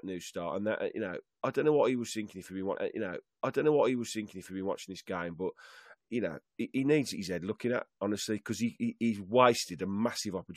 new start. And that you know, I don't know what he was thinking if he'd been watching this game, but you know, he, needs his head looking at, honestly, because he, he, he's wasted a massive